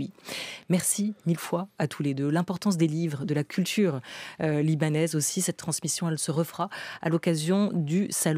lui. Merci mille fois à tous les deux. L'importance des livres, de la culture euh, libanaise aussi, cette transmission, elle se refera à l'occasion du Salon